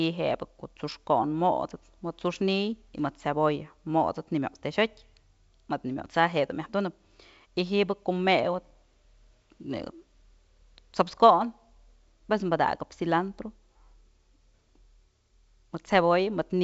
ji'i jebë ko'o t'suxk ko'on mot'sëp mëd t'suxk ni'iy mëdë cebolla mot'sëp ni'imyot's tëxotyë më ni'imyot'sa jedun myaj tunëp y ji'ib ko'o mëwëp t'saps ko'on pues padakëp cilantro cebolla mëd